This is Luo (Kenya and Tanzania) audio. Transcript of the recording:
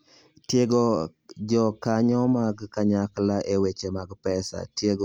Tiego Jokanyo mag Kanyakla e Weche mag Pesa: Tiego